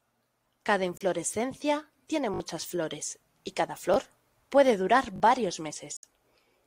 Cada inflorescencia tiene muchas flores y cada flor puede durar varios meses.